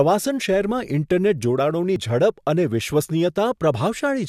પ્રવાસન શહેરમાં ઈન્ટરનેટ જોડાણોની ઝડપ અને વિશ્વસનીયતા પ્રભાવશાળી